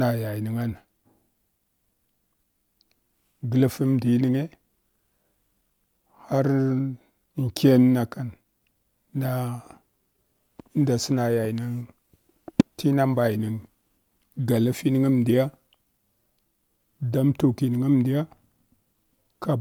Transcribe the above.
yayinga na. Glafa mdiyi-nge har amkena kan na nda sna yayingana tinambai ninge galafing amdiya, dama tuking amdiye